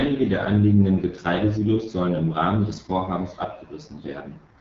Einige der anliegenden Getreidesilos sollen im Rahmen des Vorhabens abgerissen werden.